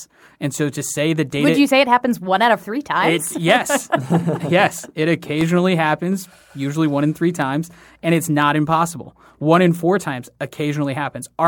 And so to say the data. Would you say it happens one out of three times? It, yes. yes. It occasionally happens, usually one in three times, and it's not impossible. One in four times occasionally happens. Our